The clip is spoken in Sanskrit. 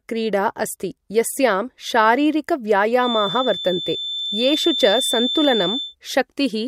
क्रीडा अस्ति यस्यां शारीरिकव्यायामाः वर्तन्ते, येषु च संतुलनं, शक्तिः,